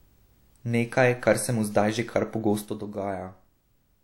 Nekaj, kar se mu zdaj že kar pogosto dogaja.